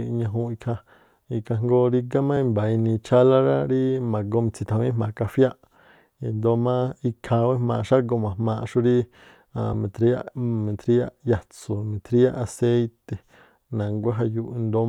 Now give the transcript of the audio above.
ñajuunꞌ ikhaa. Ikhaa jngóó rigá i̱mba̱ inii chála rá, rí ma̱goo mitsi̱thaŋuíí jma̱a kafiáa̱, i̱ndóó ikhaa ú ejma̱a̱ꞌ xágoo ma̱jma̱a xúríí ann- mithriyáꞌ- mithriyáꞌ- yatsu̱, mithriyáꞌ aséiti̱, na̱nguá jayuuꞌ indóó